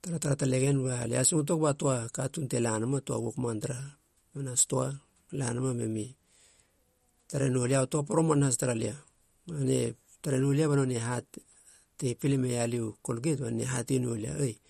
taratara talegen balie asingotog ba toa katuun te lanama, a toa wokman tara nonei a stoa e lanama memi tare noulia. Tua poroman has tara lia, banonei tare noulia banonei hatei noulia, ei